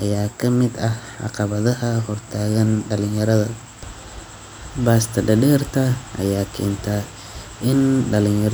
ayaa ka mid ah caqabadaha hurtaagan dhalinyarada. Baasta dhadhirta ayaa keenta in dhalinyaradu